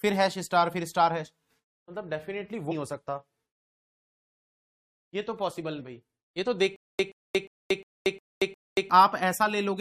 फिर hash star फिर star hash मतलब डेफिनेटली नहीं हो सकता ये तो पॉसिबल भाई ये तो देख आप ऐसा ले लोगे